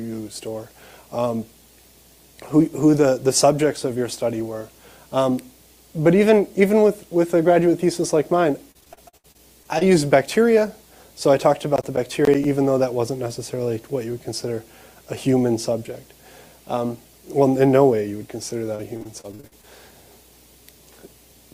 used or um, who, who the, the subjects of your study were. Um, but even, even with, with a graduate thesis like mine, I used bacteria, so I talked about the bacteria even though that wasn't necessarily what you would consider a human subject. Um, well, in no way you would consider that a human subject.